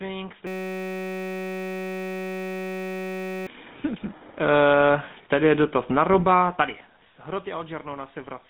Things, tady Eh, tady je dotaz na Roba, tady, z Hroty Algernona se vrací.